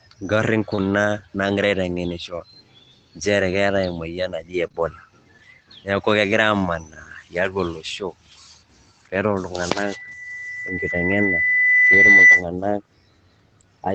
Gariin kuna naing'ira ateng'enisho ncheere keetai moyaan naji Ebola. Neeku kegirai amanaa te atua loshoo pee etuum iltung'ana nkitenyena pee etuum iltung'anak